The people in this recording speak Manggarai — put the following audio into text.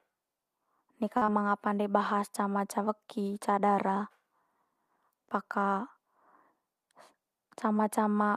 Neka manga pande bahas cama ca weki, ca dara paka cama cama